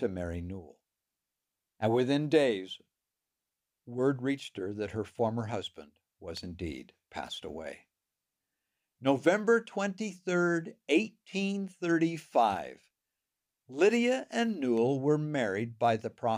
to marry Newell. And within days, word reached her that her former husband was indeed passed away. November twenty-third, 1835, Lydia and Newell were married by the prophet